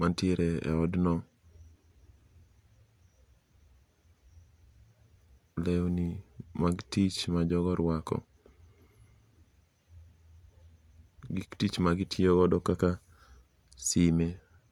mantiere e odno, lewni mag tich ma jogo orwako, gik tich ma gitiyogodo kaka sime,